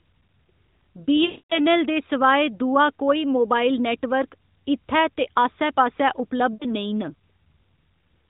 BSNL दे स्वाय दूआ कोई मोबाइल नेटवर्क इत्थै ते आस्सै पास्सै उपलब्ध नेईं न।